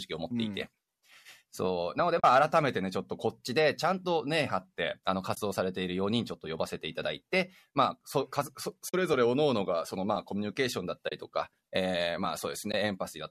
直思っていて。うん、そう。なので、まあ、改めてね、ちょっとこっちで、ちゃんとね、張って、あの、活動されている4人ちょっと呼ばせていただいて、まあ、そ、そそれぞれ各々が、その、まあ、コミュニケーションだったりとか、えー、まあ、そうですね、エンパシーだっ